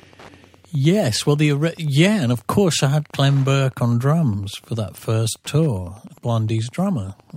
Yes, well, the yeah, and of course I had Clem Burke on drums for that first tour, Blondie's drummer,